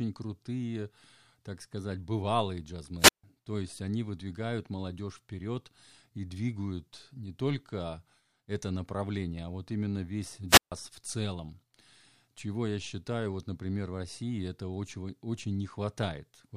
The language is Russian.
крутые, так сказать, бывалые джазмены. То есть они выдвигают молодежь вперед и двигают не только это направление, а вот именно весь джаз в целом. Чего я считаю, вот, например, в России этого очень, очень не хватает.